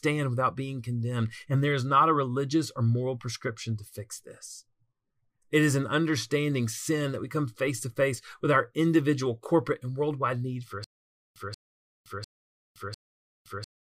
stand without being condemned. And there is not a religious or moral prescription to fix this. It is an understanding sin that we come face to face with our individual, corporate, and worldwide need for a